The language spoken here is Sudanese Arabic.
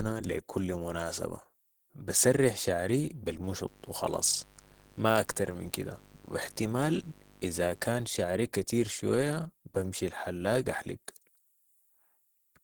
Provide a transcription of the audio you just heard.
لكل مناسبه بسرح شعري بالمشط وخلاص، ما اكتر من اكده واحتمال اذا كان شعري كتير شويه بمشي الحلاق احلق